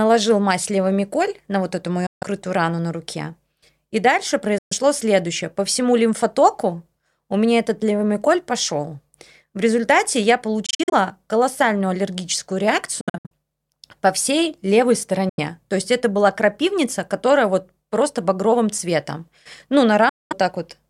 наложил мазь левомиколь на вот эту мою открытую рану на руке. И дальше произошло следующее. По всему лимфотоку у меня этот левомиколь пошел. В результате я получила колоссальную аллергическую реакцию – по всей левой стороне. То есть это была крапивница, которая вот просто багровым цветом. Ну, на рану вот так вот